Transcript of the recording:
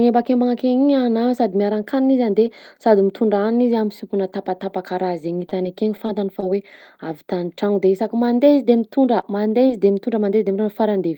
magnembakembagna ake igny a na sady miaran-kanina izy a de sady mitondra hanina izy misimpona tapatapa karaha zay nitany akeny fantany fa hoe ahavitany tragno de isaky mandeha izy de mitondra, mandeha izy de mitondra, mandeha izy de mira- farany de